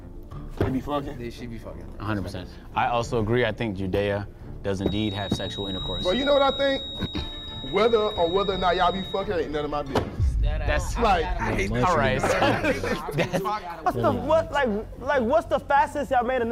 They be fucking? They should be fucking. 100%. I also agree. I think Judea does indeed have sexual intercourse. But you know what I think? Whether or whether or not y'all be fucking ain't none of my business. That's like, all right. what's the what like like what's the fastest y'all made a